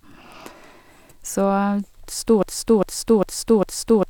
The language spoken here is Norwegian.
Så Storlien,